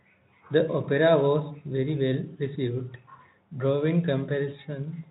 The opera was very well received, drawing comparisons